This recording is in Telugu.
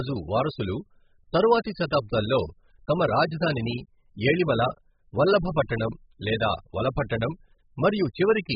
రాజు వారసులు తరువాతి శతాబ్దాల్లో తమ రాజధానిని ఎళిమల, వల్లభపట్టణం లేదా వలపట్టణం మరియు చివరికి